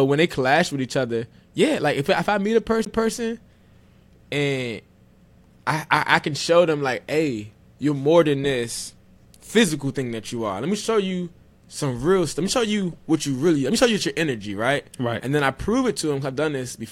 when they clash with each other yeah like if, if i meet a person and I, I, I can show them like hey you're more than this physical thing that you are let me show you some real stuff. Let me show you what you really. Let me show you your energy, right? Right. And then I prove it to them. I've done this